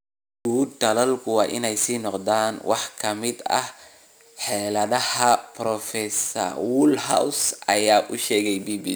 Sugidda tallaalku waa inaysan noqon wax ka mid ah xeeladaha, Prof Woolhouse ayaa u sheegay BBC.